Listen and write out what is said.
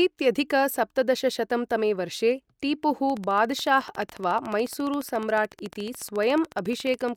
अशीत्यधिक सप्तदशशतं तमे वर्षे, टीपुः बादशाह् अथवा मैसूरु सम्राट् इति स्वयम् अभिषेकं